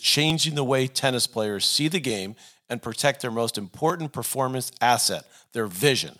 changing the way tennis players see the game and protect their most important performance asset, their vision.